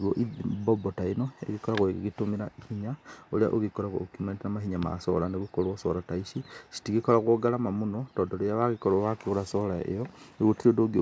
mbombo ta ĩno ĩgĩkoragwo ĩgĩtũmĩra hinya ũrĩa ũgĩkoragwo ũgĩmeta mahinya ma solar nĩgũkorwo solar ta ici citigĩkoragwo ngarama mũo tondũ rĩrĩa wagĩkorwo wakĩgũra solar ĩyo gũtirĩ ũndũ ũngĩ